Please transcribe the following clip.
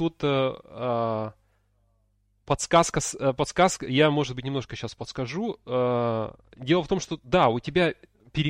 тут э, а, подсказка, э, подсказка, я, может быть, немножко сейчас подскажу. А, дело в том, что да, у тебя